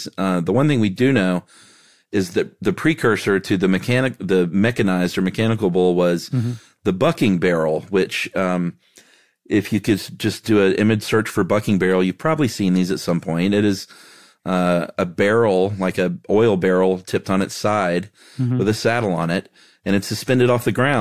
Uh, the one thing we do know is that the precursor to the mechanic, the mechanized or mechanical bull was mm-hmm. the bucking barrel, which, um, if you could just do an image search for bucking barrel, you've probably seen these at some point. It is uh, a barrel, like a oil barrel, tipped on its side mm-hmm. with a saddle on it, and it's suspended off the ground